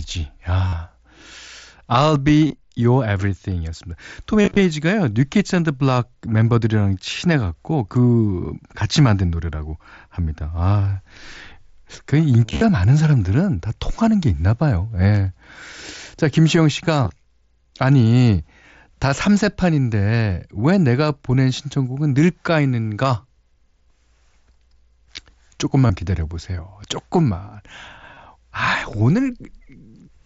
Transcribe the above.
아, I'll be your everything 이었습니다. 토미 페이지가요, 뉴키츠 앤드 블락 멤버들이랑 친해갖고 그 같이 만든 노래라고 합니다. 아, 그 인기가 많은 사람들은 다 통하는 게 있나 봐요. 예. 자, 김시영 씨가 아니, 다 3세판인데 왜 내가 보낸 신청곡은 늘까 있는가? 조금만 기다려 보세요. 조금만. 아, 오늘까지